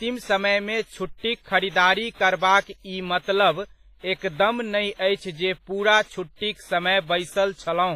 समयमे छुट्टीक खरीदारी करबाक ई मतलब एकदम नहि अछि जे पूरा छुट्टीक समय बैसल छलहुँ।